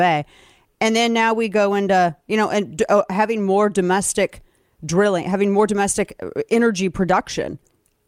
A. And then now we go into, you know, and uh, having more domestic drilling, having more domestic uh, energy production,